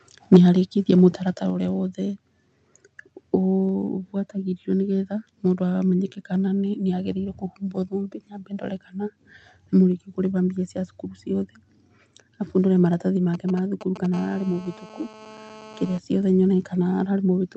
nĩ arĩkĩtie mũtaratara wothe ũbuatagĩrĩrwo nĩ getha mũndũ amenyeke kana nĩ agĩrĩire kũhumbwo thũmbĩ. Nyambe ndore kana nĩ mũrĩkiu kĩrĩba mbia cia thukuru ciothe arabu ndore maratathi make ma cukuru kana ararĩ mũbĩtũku kĩrĩa ciothe kana ararĩ mũbĩtũku